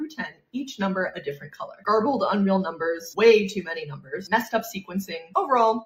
10, each number a different color. Garbled unreal numbers, way too many numbers, messed up sequencing, overall,